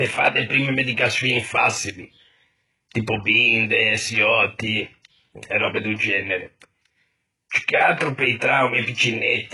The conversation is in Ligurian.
fâ de primme medicaçioin façili, tipo binde, çiöti e röbe do genere, ciù che atro pe-i traumi piccinetti,